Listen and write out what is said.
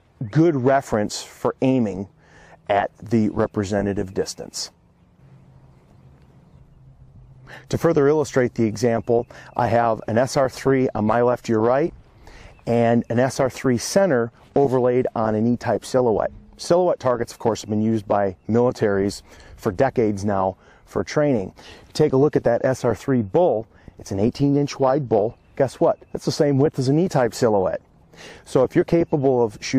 good reference for aiming at the representative distance. To further illustrate the example, I have an SR3 on my left, your right, and an SR3 center overlaid on an E-type silhouette. Silhouette targets, of course, have been used by militaries for decades now for training. Take a look at that SR3 bull. It's an 18 inch wide bull. Guess what? It's the same width as an E-type silhouette. So if you're capable of